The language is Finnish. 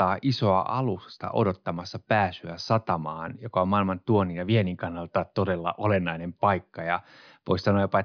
isoa alusta odottamassa pääsyä satamaan, joka on maailman tuonnin ja viennin kannalta todella olennainen paikka ja voisi sanoa jopa,